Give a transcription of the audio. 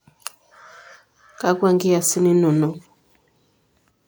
Kakwa inkiyasin inonok?